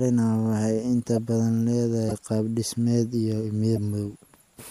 bacrin ah waxay inta badan leedahay qaab dhismeed iyo midab madow.